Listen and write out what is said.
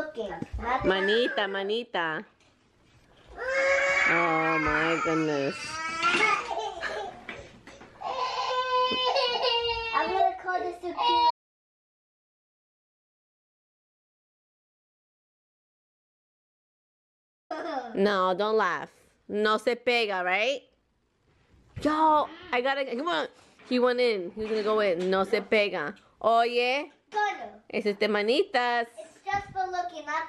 looking. Manita, manita. Oh my goodness. no, don't laugh. No se pega, right? Yo, I gotta, come on. He went in. He's gonna go in. No se pega. Oye. Todo. Es este manitas. It's just for looking, not